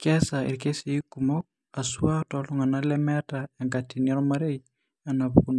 Keasa irkesii kumok eisuaa tooltung'anak lemeeta enkatini ormarei enapukunoto.